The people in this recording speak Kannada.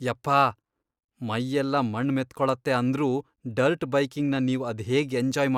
ಯಪ್ಪಾಹ್.. ಮೈಯೆಲ್ಲ ಮಣ್ಣ್ ಮೆತ್ಕೊಳತ್ತೆ ಅಂದ್ರೂ ಡರ್ಟ್ ಬೈಕಿಂಗ್ನ ನೀವ್ ಅದ್ಹೇಗ್ ಎಂಜಾಯ್